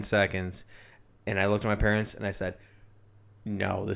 seconds, and I looked at my parents and I said, "No, this